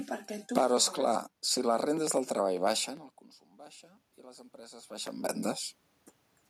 Però, és clar, si les rendes del treball baixen, el consum baixa i les empreses baixen vendes.